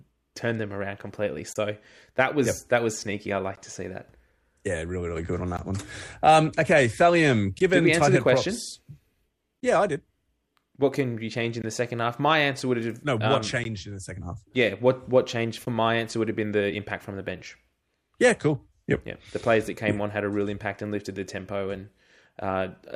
turned them around completely. So that was yep. that was sneaky. I like to see that. Yeah, really, really good on that one. Um, okay, Thallium, given did we answer the question? Props, yeah, I did. What can you change in the second half? My answer would have no. What um, changed in the second half? Yeah, what what changed for my answer would have been the impact from the bench. Yeah, cool. Yep. Yeah, the players that came yep. on had a real impact and lifted the tempo and uh,